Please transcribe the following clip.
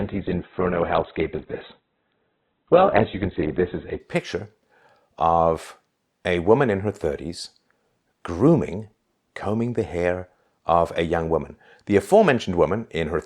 Dante's Inferno hellscape is this? Well, as you can see, this is a picture of a woman in her 30s grooming, combing the hair of a young woman. The aforementioned woman in her